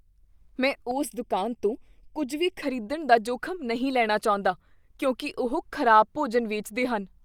ਮੈਂ ਉਸ ਦੁਕਾਨ ਤੋਂ ਕੁੱਝ ਵੀ ਖ਼ਰੀਦਣ ਦਾ ਜੋਖਮ ਨਹੀਂ ਲੈਣਾ ਚਾਹੁੰਦਾ ਕਿਉਂਕਿ ਉਹ ਖ਼ਰਾਬ ਭੋਜਨ ਵੇਚਦੇ ਹਨ।